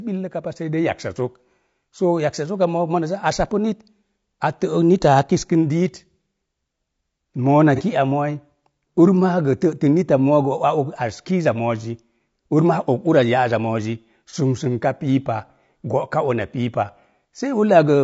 ka pa. Sai dei yaksa zok. Soo yaksa zok ka mook mona za asapu nit, a tə'ək nita a kiskən diit, moo na ki'a mooi, ur maa gə tətək nita moo gə a og az kiiza moozi. Ur maa og uraz ya'az moozi. Sumsunka piipa, go'ka una piipa. Sai ulla gə